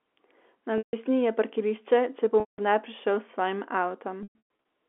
Na desni je parkirišče, če bo morda prišel s svojim avtom.